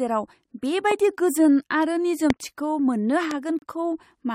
गेजेराव बेबायदि गोजोन आरो निजोमथिखौ मोन्नो हागोनखौ